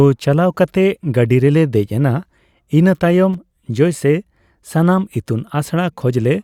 ᱪᱟᱞᱟᱣ ᱠᱟᱛᱮᱜ ᱜᱟᱹᱰᱤ ᱨᱮᱞᱮ ᱫᱮᱡ ᱮᱱᱟ ᱤᱱᱟᱹᱛᱟᱭᱚᱢ ᱡᱮᱭᱥᱮ ᱥᱟᱢᱟᱱ ᱤᱛᱩᱱ ᱟᱥᱲᱟ ᱠᱷᱚᱡᱞᱮ